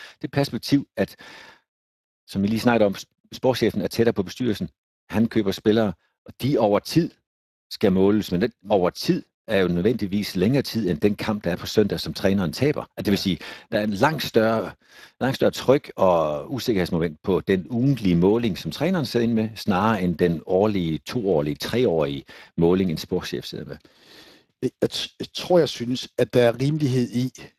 det perspektiv, at som vi lige snakkede om, sportschefen er tættere på bestyrelsen. Han køber spillere, og de over tid skal måles, men den over tid er jo nødvendigvis længere tid end den kamp, der er på søndag, som træneren taber. At det vil sige, der er en langt større, langt større tryk og usikkerhedsmoment på den ugentlige måling, som træneren sidder ind med, snarere end den årlige, toårlige, treårige måling, en sportschef sidder med jeg, jeg tror, jeg synes, at der er rimelighed i